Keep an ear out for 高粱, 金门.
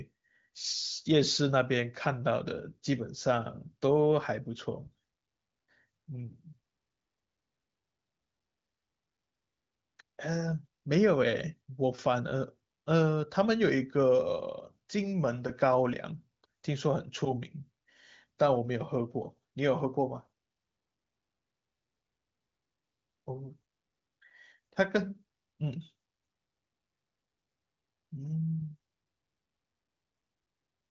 市夜市那边看到的，基本上都还不错。嗯，呃，没有诶，我反而呃，他们有一个金门的高粱，听说很出名，但我没有喝过。你有喝过吗？哦，它跟嗯嗯。